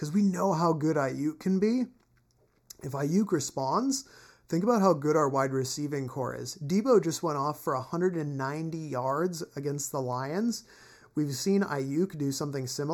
because we know how good Aiyuk can be. If Aiyuk responds, think about how good our wide receiving core is. Debo just went off for 190 yards against the Lions. We've seen Aiyuk do something similar.